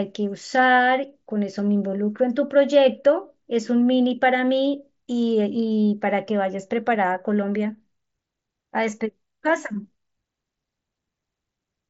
hay que usar. Con eso me involucro en tu proyecto. Es un mini para mí y, y para que vayas preparada a Colombia a despedir tu casa.